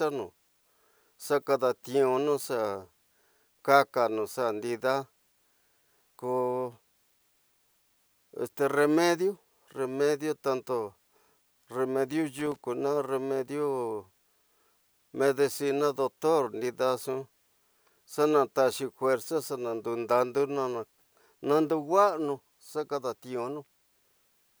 xa kada tisunu, xa kakanu xa ñida ko este remedio, remedio tanto, remedio yuku ñu remedio medicina dolor ndedexu, xa nataxi fuerza xa dan dundendunu, nanduwasanu xa kadati'unu.